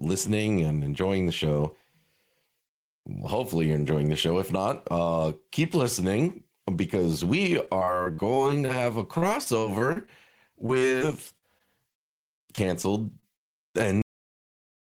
listening and enjoying the show. Hopefully, you're enjoying the show. If not, uh, keep listening because we are going to have a crossover with canceled NBC